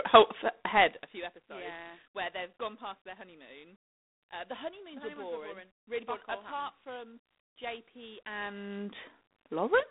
for, ahead a few episodes yeah. where they've gone past their honeymoon. Uh, the honeymoons, the honeymoons were, boring, were, boring, really boring. apart happened. from JP and Lauren.